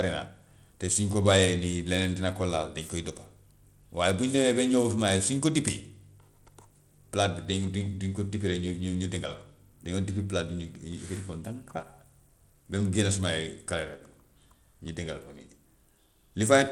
te su ñu ko bàyyee nii leneen dina ko laal dañu koy dëppa. Waaye bu ñëwee ba su ñu ko dippee palaat bi dañu duñ duñ ko dippi rek ñu ñu ñu dëngal ko, dañoo dippi palaat bi ñu ñu ñu def ko ndànka ba mu génna sumay ñu dëngal ko nii, li fay